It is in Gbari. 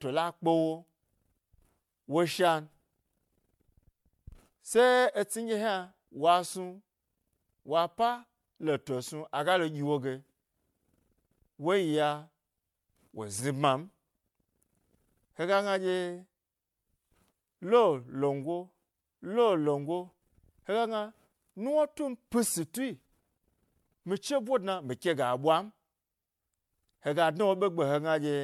to la kpewo wo shan tse etsi nɗye hna wa snu, wa pa lo tu snu aga lo ɗyi wo ge wo lya wo zni bman hega gna ɗye lo longo, lo longo hega gna nuwna tun pisi tuyi mi chebo dna mi kega ɓwa n hega dna wo ɓe gbe hegna ɗye